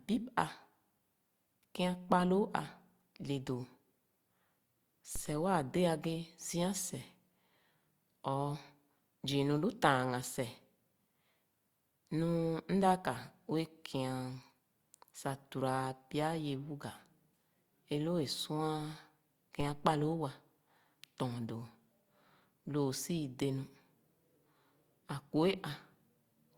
bib ā kēn akpalō̄ ā le dō seh waa de’a ghe zia seh. Zii nu lu lāanghān seh. Nu mda ka bēē kia tura pya ye wuga è lo̱o̱ é sua kēn akpalōō wa lɔɔn dō. Lōō ōsii dē nu sah ā kue ā